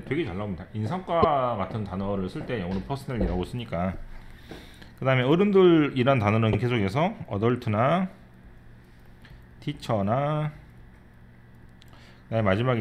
되게 잘 나옵니다. 인성과 같은 단어를 쓸 때 영어로 퍼스널이라고 쓰니까. 그 다음에 어른들이란 단어는 계속해서 어덜트나 티처나 그다음에 마지막에